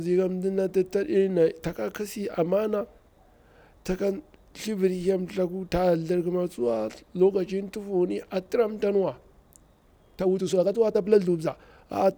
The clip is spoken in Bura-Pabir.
kamdinati ta e na ta ka kisi amana taka thivir hyelku ta dirkima tsuwa lokacin ntufunyinni attiramta niwa ta wutu sulaka tsuwa tapila dthu bza